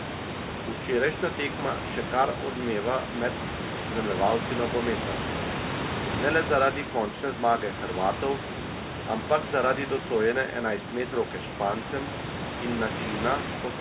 Včerajšnja tekma še kar odmeva med spremljevalci nogometa, ne le zaradi končne zmage Hrvatov, ampak zaradi dosojene enajstmetrovke Špancem in načina, ko